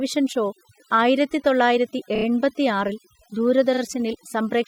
television show ആയിരത്തി തൊള്ളായിരത്തി എൺപത്തിയാറിൽ ദൂരദർശനിൽ സംപ്രേക്ഷണം